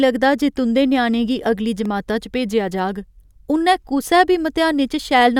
लगदा जे तुं'दे ञ्याणे गी अगली जमाता च भेजेआ जाह्ग। उ'न्नै कुसै बी मतेहानै च शैल